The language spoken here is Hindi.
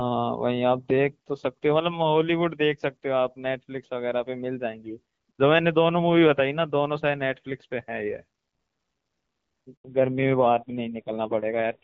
हाँ वही आप देख तो सकते हो मतलब हॉलीवुड देख सकते हो आप नेटफ्लिक्स वगैरह पे मिल जाएंगी जो मैंने दोनों मूवी बताई ना दोनों शायद नेटफ्लिक्स पे है ये गर्मी में बाहर भी नहीं निकलना पड़ेगा यार